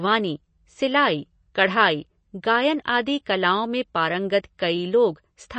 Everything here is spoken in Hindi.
बागवानी, सिलाई, कढ़ाई, गायन आदि कलाओं में पारंगत कई लोग